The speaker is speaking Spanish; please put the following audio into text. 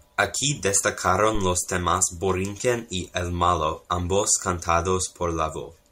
Aquí destacaron los temas "Borinquen" y "El Malo", ambos cantados por Lavoe.